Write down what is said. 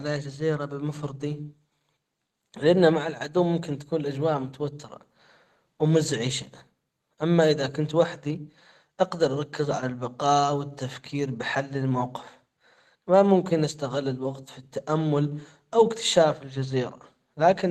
على جزيرة بمفردي غير مع العدو ممكن تكون الأجواء متوترة ومزعجة أما إذا كنت وحدي أقدر أركز على البقاء والتفكير بحل الموقف كمان ممكن أستغل الوقت في التأمل أو اكتشاف الجزيرة لكن